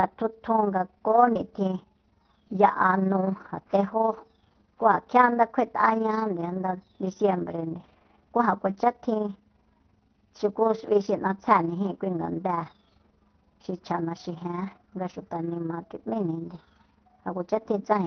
tjutjun nga kó nitjin ya'a nu ja tejó ku ja kjia nda kjuet'añajande disiembrende ku ja kuacha tjin xuku s'ui xi n'atsjéjni kui ngandée xi chja naxijen nga xuta nima kim'íjninde ja kuacha tjin